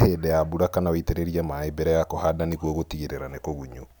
hĩndĩ ya mbura kana ũitĩrĩrie maĩĩ mbere ya kũhanda nĩguo gũtigĩrĩra nĩ kũgunyu